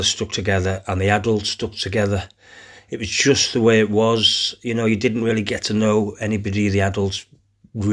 of stuck together and the adults stuck together. It was just the way it was. You know, you didn't really get to know anybody, the adults,